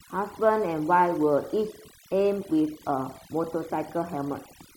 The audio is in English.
husband and wife were each armed with a motorcycle helmet